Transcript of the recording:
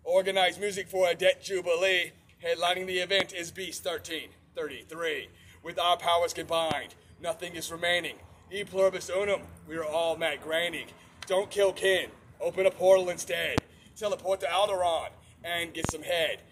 organize music for a debt jubilee, headlining the event is Beast 1333. With our powers combined, nothing is remaining. E pluribus unum, we are all Matt Groening. Don't kill Ken, open a portal instead teleport to Alderaan, and get some head.